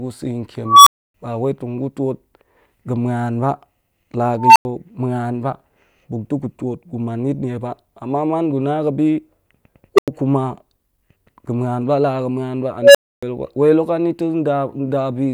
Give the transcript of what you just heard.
gu sa̱i ntiem ba wei tong gu twot ga̱ muan ba, la matan ba, buk da̱ gu twot, gu man yitnie ba, amma man gy na ga̱bi kuma ga̱ muan ba la muan ba wel ba, wel hok